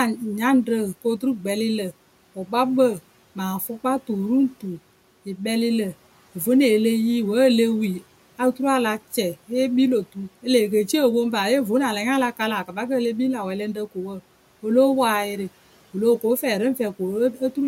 nyaŋrǝ ko turu gbɛlɩlǝ̈, wǝkpakpǝ, mǝn afʊkpa tu ru ŋ tu yǝ kpɛlɩ lǝ̈. Vonɨ e le yii wǝ́ e le wii oturu a la cɛ, e kpii lö tu. Elee ke ceŋ o poŋ paape vonɨ a la nya a la kala kǝkpakǝ e le kpii lä wɛlɛŋrǝ ko wǝǝ, o lóo poŋ ayɩrɩ pǝ loh ko fɛ ri ŋ fɛ ko oturu